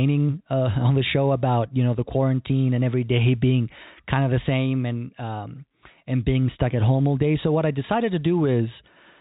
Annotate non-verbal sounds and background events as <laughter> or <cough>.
complaining uh, <laughs> on the show about you know the quarantine and every day <laughs> being kind of the same and um, and being stuck at home all day. So what I decided to do is